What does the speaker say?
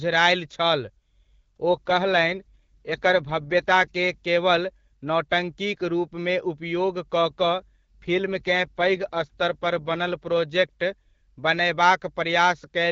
ओझरायल छल, ओ कहलनि, 'एकर भव्यताकेँ केवल नौटंकीक रूपमे उपयोग कऽ कऽ फिल्मकेँ पैघ स्तरपर बनल प्रोजेक्ट बनयबाक प्रयास कयल